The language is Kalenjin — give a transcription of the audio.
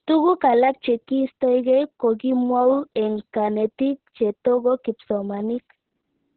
Tuguk alak che kiistaekei ko kimwau eng' kanetik che toko kipsomanik